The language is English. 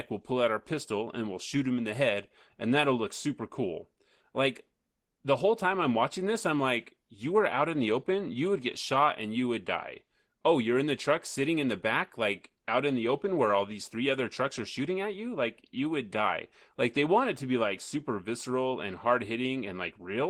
we'll pull out our pistol and we'll shoot him in the head and that'll look super cool. Like the whole time I'm watching this, I'm like, you were out in the open, you would get shot and you would die. Oh, you're in the truck sitting in the back like out in the open where all these three other trucks are shooting at you, like you would die. Like they want it to be like super visceral and hard hitting and like real,